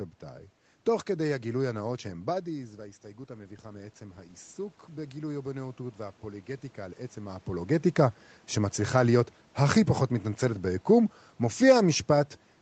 שבתאי, תוך כדי הגילוי הנאות שהם בדיז וההסתייגות המביכה מעצם העיסוק בגילוי או בנאותות, והפוליגטיקה על עצם האפולוגטיקה, שמצליחה להיות הכי פחות מתנצלת ביקום, מופיע המשפט